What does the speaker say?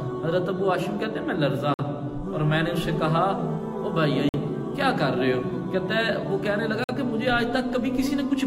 हजरत अबू आशिम कहते हैं मैं लर्जा और मैंने उससे कहा ओ भाई आई क्या कर रहे हो कहते हैं वो कहने लगा कि मुझे आज तक कभी किसी ने कुछ